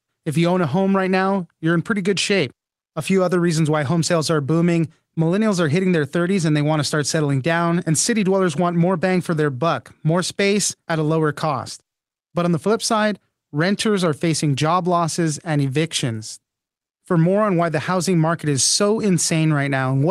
If you own a home right now, you're in pretty good shape. A few other reasons why home sales are booming Millennials are hitting their 30s and they want to start settling down, and city dwellers want more bang for their buck, more space at a lower cost. But on the flip side, renters are facing job losses and evictions. For more on why the housing market is so insane right now and